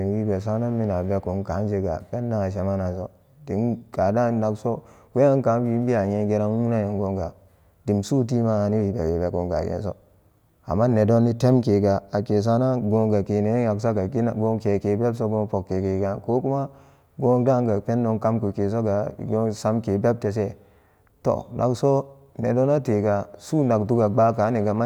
wibe saranan mina vee kuun kjaan jege pendaan a shemanan so dim kadaan nakso weyan kaan wi nbewa nyegeran wuun na nyam goon ga dimsu timawani wi bo vekuun kageen so amma nedoni teem kega ake sanan goon gake nenyek saga ginagan goon ke ke bebso goon pong gege kagi ko ku ma goon baga pendon kamku ke soga goon samke beb tese toh nagso nedon nate ga sunak duga pbaka ani